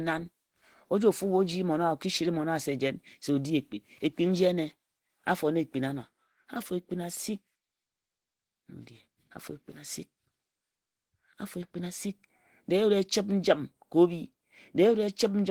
yim nan ojo ofu we o ji mmon owa a ki sîrê ye se jen. se o di ekpin. ekpin nji ene.